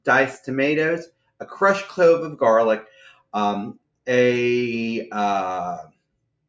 diced tomatoes, a crushed clove of garlic, um, a, uh,